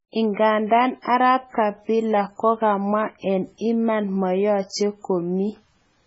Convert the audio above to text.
ingandan Arap Kapila kokamwa eng iman moyoche komi